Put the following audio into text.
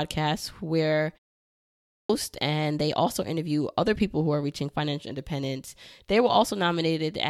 podcast, where host and they also interview other people who are reaching financial independence, they were also nominated